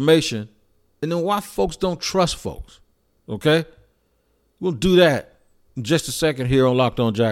information and then why folks don't trust folks. Okay? We'll do that in just a second here on Locked On